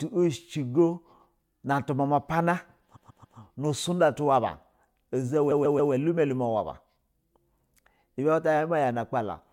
tu oshiji go na tu ma pano nu sunda ta hcu ba uzama. Uhima limu ulba ibe bata ya ma yana atipala